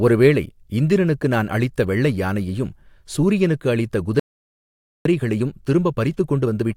ஒரு வேளை இந்திரனுக்கு நான் அளித்த வெள்ளை யானையையும் சூரியனுக்கு அளித்த குதிரைகளையும் திரும்பப் பறித்துக் கொண்டு வந்து